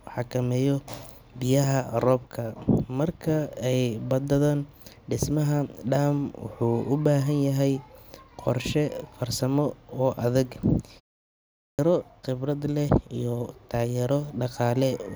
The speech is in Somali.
xageemoh qorsha farsamo oo adeg inkasto ingeeneero qebarda leeh iyo tageero daqala leeh